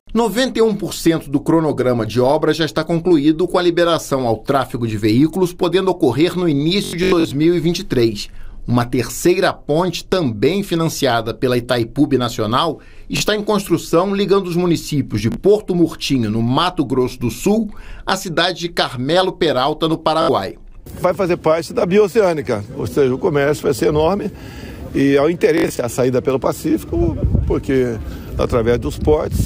91% do cronograma de obra já está concluído com a liberação ao tráfego de veículos podendo ocorrer no início de 2023. Uma terceira ponte, também financiada pela Itaipu Nacional, está em construção ligando os municípios de Porto Murtinho, no Mato Grosso do Sul, à cidade de Carmelo Peralta, no Paraguai. Vai fazer parte da bioceânica, ou seja, o comércio vai ser enorme e há o interesse a saída pelo Pacífico, porque através dos portos